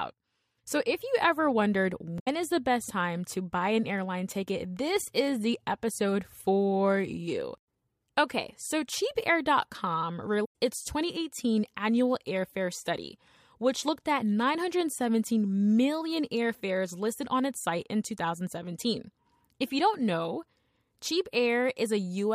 So if you ever wondered when is the best time to buy an airline ticket, this is the episode for you. Okay, so cheapair.com released its 2018 annual airfare study, which looked at 917 million airfares listed on its site in 2017. If you don't know, Cheap Air is a US